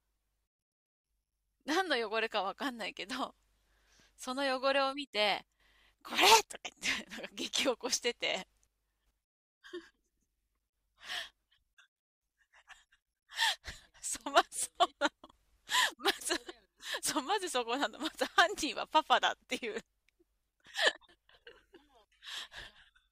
何の汚れかわかんないけど、その汚れを見て、これとか言って、なんか激怒してて、そう、ま、ずまず、そう、まずそこなの。まず犯人はパパだっていう。